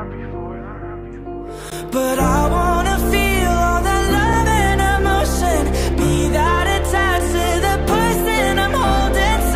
but I